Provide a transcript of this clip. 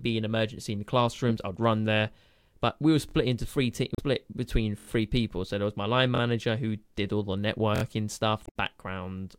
be an emergency in the classrooms. I'd run there, but we were split into three teams. We split between three people. So there was my line manager who did all the networking stuff, background